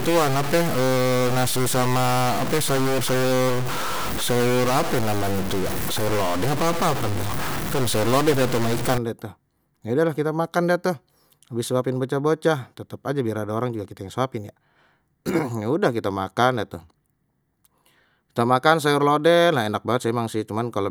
ituan ape nasi sama ape sayur-sayur sayur ape namanye itu ya, sayur lodeh apa apaan, sayur lodeh deh tu ama ikan deh tu, ya udahlah kita makan dah tu habis suapin bocah-bocah tetep aje biar ada orang juga kita yang suapin ya ya udah kita makan dah tu kita makan sayur lodeh lha enak banget emang sih cuman kalau